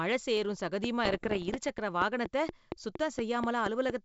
மழ சேறும் சகதியுமா இருக்கற, இருசக்கர வாகனத்த, சுத்தம் செய்யாமலா அலுவலகத்துக்கு